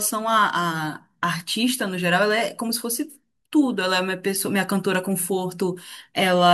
relação a, a artista no geral, ela é como se fosse tudo. Ela é minha pessoa, minha cantora conforto, ela